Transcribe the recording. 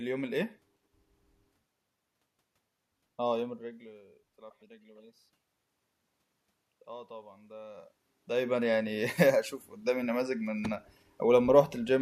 اليوم الايه اه يوم الرجل بتلعب في رجل بس اه طبعا ده دايما يعني اشوف قدامي نماذج من او لما روحت الجيم